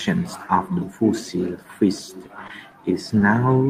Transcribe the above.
of fossil fishes is now